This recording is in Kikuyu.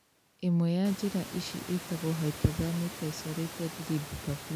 Ĩmwe ya njĩra ici ĩtagwo hyperthermic isolated limb perfusion.